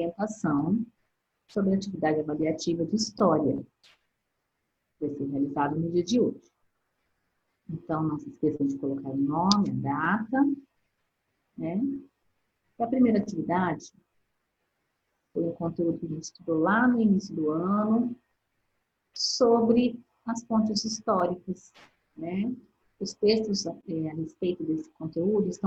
orientação sobre a atividade avaliativa de História. Vai ser realizado no dia de hoje. Então, não se esqueçam de colocar o nome, a data, né? E a primeira atividade foi um conteúdo que a gente estudou lá no início do ano sobre as fontes históricas, né? Os textos é, a respeito desse conteúdo estão